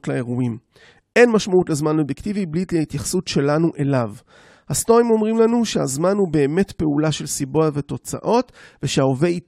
לאירועים. אין משמעות לזמן אובייקטיבי בלי ההתייחסות שלנו אליו. הסטואים אומרים לנו שהזמן הוא באמת פעולה של סיבוע ותוצאות, ושההווה היא